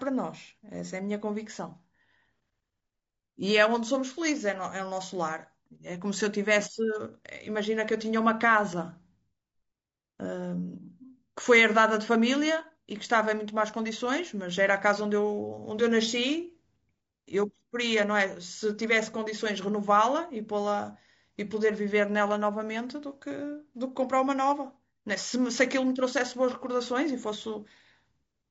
para nós. Essa é a minha convicção. E é onde somos felizes, é, no- é o nosso lar. É como se eu tivesse, eh, imagina que eu tinha uma casa. que foi herdada de família e que estava em muito más condições, mas era a casa onde eu, onde eu nasci. Eu preferia, não é? Se tivesse condições, renová-la e pô-la e poder viver nela novamente do que, do que comprar uma nova. Né? Se, me- se aquilo me trouxesse boas recordações e fosse.